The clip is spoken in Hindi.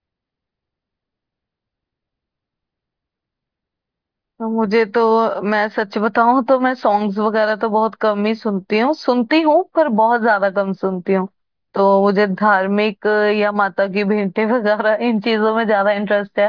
तो मुझे तो मैं सच बताऊं तो मैं सॉन्ग्स वगैरह तो बहुत कम ही सुनती हूँ सुनती हूँ पर बहुत ज्यादा कम सुनती हूँ तो मुझे धार्मिक या माता की भेंटें वगैरह इन चीजों में ज्यादा इंटरेस्ट है